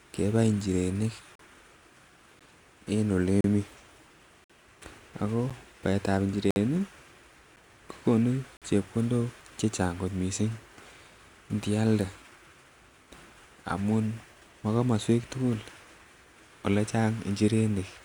kebai njirenik en ole mii ako baetab njirenik ii kogonu chepkondok chechang kot missing nti alde amun mo komoswek tuguk olechang njirenik.